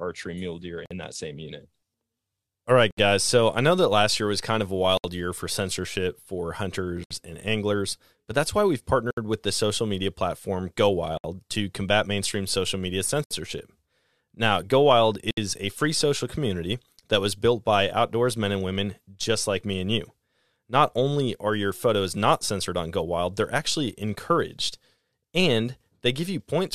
archery mule deer in that same unit. All right, guys. So I know that last year was kind of a wild year for censorship for hunters and anglers, but that's why we've partnered with the social media platform Go Wild to combat mainstream social media censorship. Now, Go Wild is a free social community that was built by outdoors men and women just like me and you not only are your photos not censored on Go Wild, they're actually encouraged. And they give you points